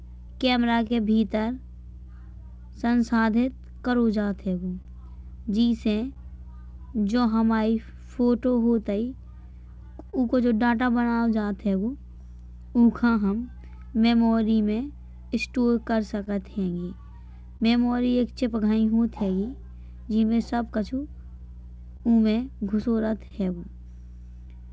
कैमरा के भीतर संसाधित कर्यो जात हैंगो। जैसे जो हमाई फोटो होतै ऊको जो डेटा बनाओ जात। हैंगो ऊका हम मेमोरी में स्टोर कर सकत हैंगे। मेमोरी एक चिप घायी होत हैंगी जिमे सब कछु ऊमें घुसोरत हैंगो।